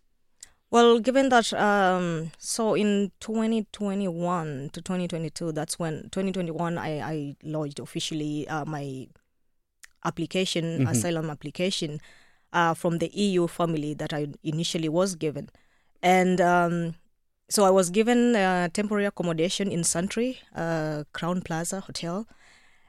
Well, given that, um, so in 2021 to 2022, that's when 2021 I, I lodged officially uh, my application, mm-hmm. asylum application uh, from the EU family that I initially was given. And um, so I was given temporary accommodation in Santry uh, Crowne Plaza Hotel,